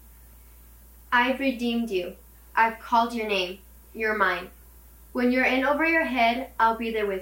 I've redeemed you. I've called your name. You're mine. When you're in over your head, I'll be there with